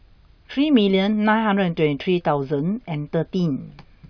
three million nine hundred and twenty three thousand and thirteen